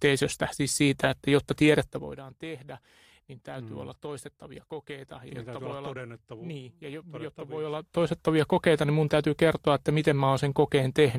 siis siitä, että jotta tiedettä voidaan tehdä, niin täytyy mm. olla toistettavia kokeita. Ja niin, jotta voi olla, todennettavu- niin, ja jo, jotta voi olla toistettavia kokeita, niin mun täytyy kertoa, että miten mä oon sen kokeen tehnyt,